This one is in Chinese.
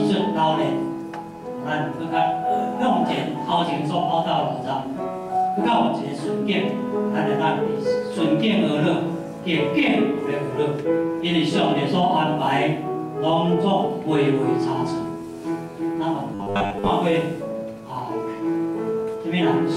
存留念，咱更加冷前、超前做报道文章，更加一个前进。大家当顺景而乐，皆健步而乐，因为上天所安排，拢作不微差错。那么我刚看过，啊，什么人